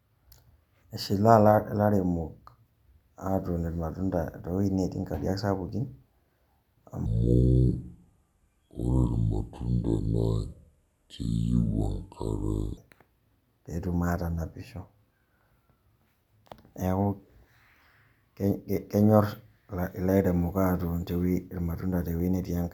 Eshilaa ilaremok atuun irmatunda to wueitin netii nkariak sapukin amu ore irmatunda keyeu enkare peetum atanapisho. Neeku kenyor ilairemok aatun irmatunda tewuei netii